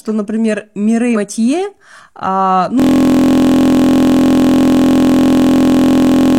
что, например, Мирей Матье, а, ну